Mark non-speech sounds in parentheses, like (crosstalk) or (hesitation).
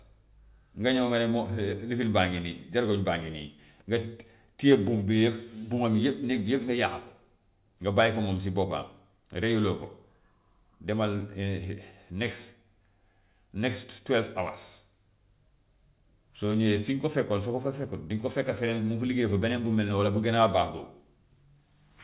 nga ñëw nga ne moo (hesitation) lifin baa ngi nii jargoñ baa ngi nii, nga téye buum bi yëpp (noise) buumam yëpp néeg bi yëpp nga yàq ko, nga bàyyi ko moom si boppam reyuloo ko, demal (hesitation) next next twelve hours soo ñëwee fi nga ko fekkoon soo ko fa fekkut dinga ko fekk feneen mu liggéey fa beneen bu mel noonu walla bu gën a baax boobu.